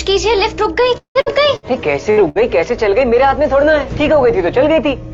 कीजिए लिफ्ट रुक गई रुक गई कैसे रुक गई कैसे चल गई मेरे हाथ में थोड़ा है ठीक हो गई थी तो चल गई थी